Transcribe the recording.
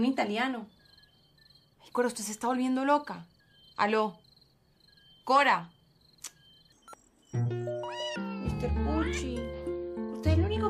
un italiano? Ay, Cora, usted se está volviendo loca. Aló. Cora. Mr. Pucci. Usted es el único